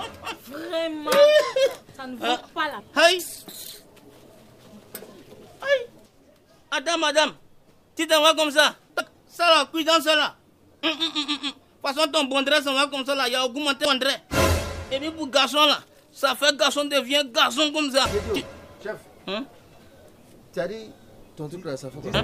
Vraiment, ça ne vaut ah. pas la Hein. Aïe. Aïe. Adam, madame. Tu t'en vas comme ça. Toi, ça là, cul dans cela. De toute façon, ton bon bondré, ça va comme ça là. Il a augmenté bon bondré. Et puis pour garçon là, ça fait garçon devient garçon comme ça. Tu... Chef. Hein? Tu as dit ton truc là, ça fait quoi Hein